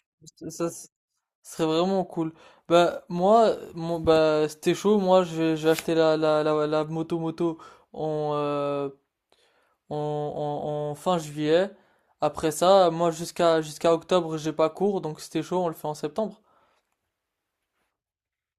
Ça, ça, Ce serait vraiment cool. Bah, moi, mon, bah, c'était chaud. Moi, je vais, je vais acheter la, la, la, la moto moto en, euh, en, en, en fin juillet. Après ça, moi, jusqu'à jusqu'à octobre, j'ai pas cours. Donc, c'était chaud, on le fait en septembre.